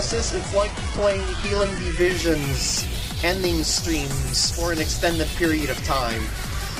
Nemesis, it's like playing Healing Vision's ending streams for an extended period of time.